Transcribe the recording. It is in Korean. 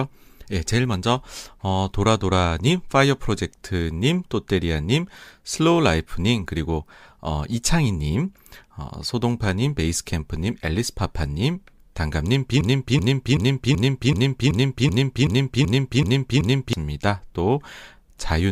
예, 제일 먼저 어, 도라도라님, 파이어 프로젝트님, 또때리아님 슬로우 라이프님, 그리고 어, 이창희님, 어, 소동파님, 베이스캠프님, 앨리스파파님, 단감님, 빈님, 반갑습니다. 또 자유님,